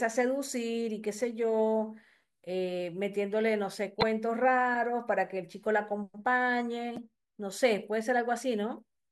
a seducir y qué sé yo, eh, metiéndole, no sé, cuentos raros para que el chico la acompañe, no sé, puede ser algo así, ¿no?